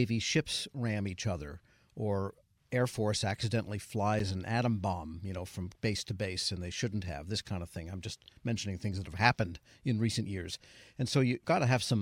Navy ships ram each other, or Air Force accidentally flies an atom bomb, you know, from base to base, and they shouldn't have this kind of thing. I'm just mentioning things that have happened in recent years, and so you got to have some